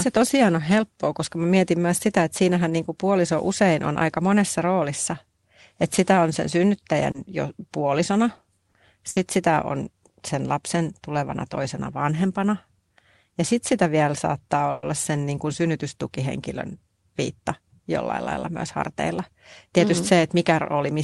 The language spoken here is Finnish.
se tosiaan ole helppoa, koska mä mietin myös sitä, että siinähän niin kuin puoliso usein on aika monessa roolissa. Että sitä on sen synnyttäjän jo puolisona, sitten sitä on sen lapsen tulevana toisena vanhempana. Ja sitten sitä vielä saattaa olla sen niin kuin synnytystukihenkilön viitta jollain lailla myös harteilla. Tietysti mm-hmm. se, että mikä rooli